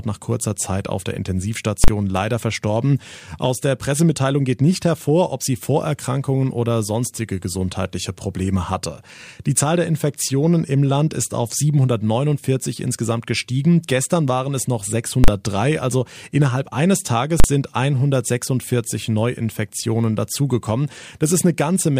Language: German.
nach kurzer Zeit auf der Intensivstation leider verstorben. Aus der Pressemitteilung geht nicht hervor, ob sie Vorerkrankungen oder sonstige gesundheitliche Probleme hatte. Die Zahl der Infektionen im Land ist auf 749 150 insgesamt gestiegen. Gestern waren es noch 603, also innerhalb eines Tages sind 146 Neuinfektionen dazugekommen. Das ist eine ganze